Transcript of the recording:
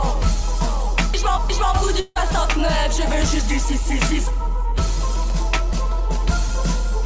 oh. Je m'en fous du 69, je veux juste du 666